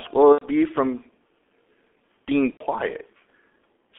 Well, be from being quiet,